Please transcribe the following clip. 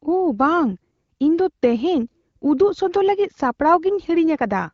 ᱳᱦ ᱵᱟᱝ! ᱤᱧ ᱫᱚ ᱛᱮᱦᱮᱧ ᱩᱫᱩᱜ ᱥᱚᱫᱚᱨ ᱞᱟᱹᱜᱤᱫ ᱥᱟᱯᱲᱟᱜᱤᱧ ᱦᱟᱹᱲᱤᱧ ᱟᱠᱟᱫᱟ ᱾